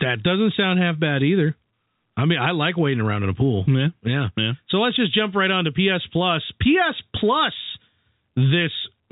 That doesn't sound half bad either. I mean, I like waiting around in a pool. Yeah. Yeah. Yeah. So let's just jump right on to PS Plus. PS Plus this